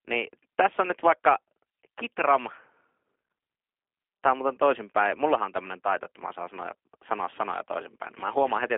Niin tässä on nyt vaikka Kitram, tämä on muuten toisinpäin, mullahan on tämmöinen taito, että mä saan sanoa, sanoa sanoja toisinpäin. Mä huomaan heti,